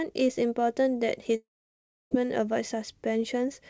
it's important that his avoids suspensions